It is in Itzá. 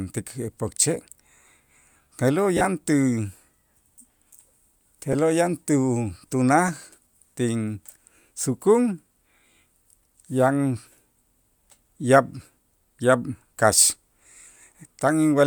ujantik pokche' te'lo' yan ti te'lo' yan tu- tunaj tinsukun yan yaab' yaab' kax, tan inwa'lik